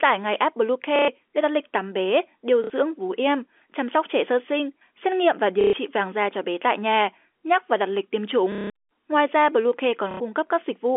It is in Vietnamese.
tải ngay app Bluecare để đặt lịch tắm bé, điều dưỡng vú em, chăm sóc trẻ sơ sinh, xét nghiệm và điều trị vàng da cho bé tại nhà, nhắc và đặt lịch tiêm chủng. Ngoài ra, Bluecare còn cung cấp các dịch vụ